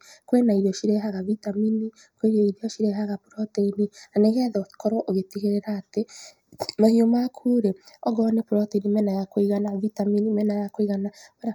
kwĩna irio cirehaga vitamini 'kwĩna iria cirehaga protĩini, nanĩgetha ũkorwo ũgĩtigĩrĩra atĩ, mahiũ maku rĩ, okorwo nĩ proteini mena ya kũigana, vitamini, mena ya kũigana, kwĩna